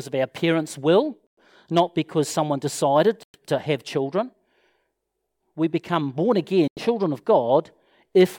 of our parents' will, not because someone decided to have children we become born again children of God if